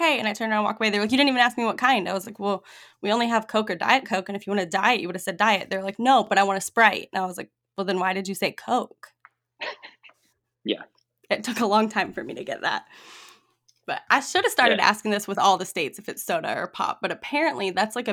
okay. And I turned around and walked away. They are like, you didn't even ask me what kind. I was like, well, we only have Coke or Diet Coke. And if you want a diet, you would have said diet. They're like, no, but I want a Sprite. And I was like, well, then why did you say Coke? Yeah. It took a long time for me to get that. But I should have started yeah. asking this with all the states if it's soda or pop. But apparently that's like a